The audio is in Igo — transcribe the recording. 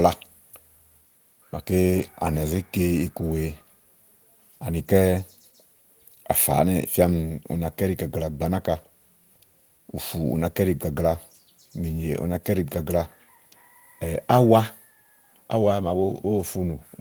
màaké à nà zé ke iku wèe anikɛ́ àfà ɛnɛ́ɛ̀, ì fía ɔmi u na kɔ íɖìgagla gbàa náka ùfù u na kɔ íɖì gagla, mìnyè u na kɔ íɖìgagla áwa, áwa màa ówó bo funù